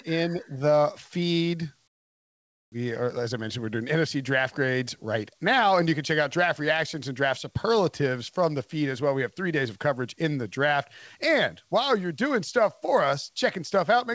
in the feed. We are, as I mentioned, we're doing NFC draft grades right now, and you can check out draft reactions and draft superlatives from the feed as well. We have three days of coverage in the draft. And while you're doing stuff for us, checking stuff out, make